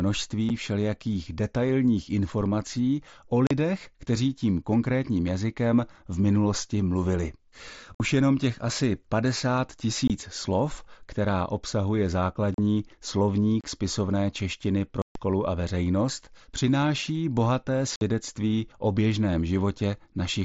množství všelijakých detailních informací o lidech, kteří tím konkrétním jazykem v minulosti mluvili. Už jenom těch asi 50 tisíc slov, která obsahuje základní slovník spisovné češtiny pro školu a veřejnost, přináší bohaté svědectví o běžném životě našich